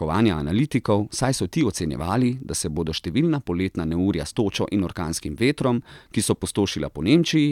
pričakovanja analitikov, saj so ti ocenjevali, da se bodo številna poletna neurja s točo in orkanskim vetrom, ki so pustošila po Nemčiji,